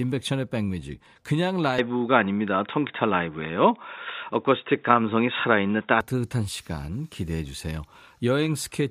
인백션의 백뮤직. 그냥 라이브가 아닙니다. 통기타 라이브예요. 어쿠스틱 감성이 살아있는 따뜻한 시간 기대해 주세요. 여행 스케치